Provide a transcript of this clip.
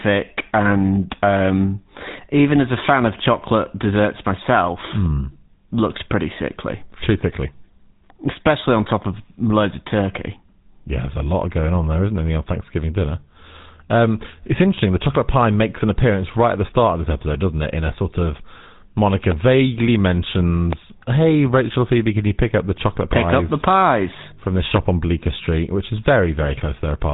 and um, even as a fan of chocolate desserts myself, mm. looks pretty sickly. Too thickly, especially on top of loads of turkey. Yeah, there's a lot going on there, isn't there? On Thanksgiving dinner. Um, it's interesting. The chocolate pie makes an appearance right at the start of this episode, doesn't it? In a sort of Monica vaguely mentions, "Hey, Rachel, Phoebe, can you pick up the chocolate pick pies? Pick up the pies from the shop on Bleecker Street, which is very, very close to their